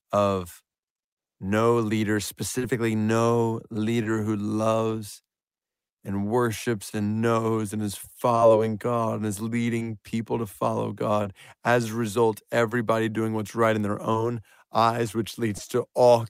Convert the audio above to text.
of no leader, specifically no leader who loves and worships and knows and is following God and is leading people to follow God. As a result, everybody doing what's right in their own eyes, which leads to all